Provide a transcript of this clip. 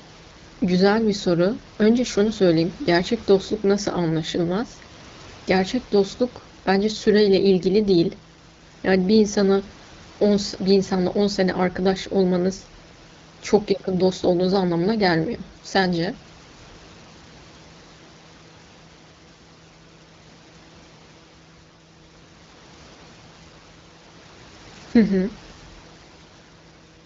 Güzel bir soru. Önce şunu söyleyeyim. Gerçek dostluk nasıl anlaşılmaz? Gerçek dostluk bence süreyle ilgili değil. Yani bir insanı 10 bir insanla 10 sene arkadaş olmanız çok yakın dost olduğunuz anlamına gelmiyor. Sence? Hı hı.